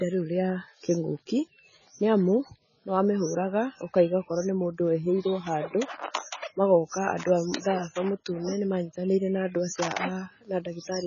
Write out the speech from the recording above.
rĩu rĩa kĩng'uki nĩ amu, nĩwamĩhũraga ũkauga okorwo nĩ mũndũ wĩhĩirwo handũ magoka andũ a mũtharaba mũtune nĩmanyitanĩire na ndagĩtarĩ